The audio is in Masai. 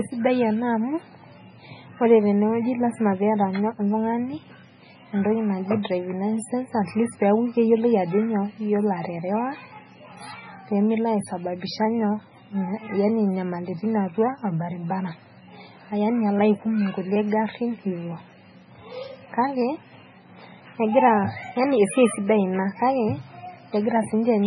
sidai ena amu ore tenewueji na lasima piata oltungani entoki naji driving license pemilo aisababisha nyoo nyamalitin atua orbaribara kake esiaia sidai ena kake egira sinye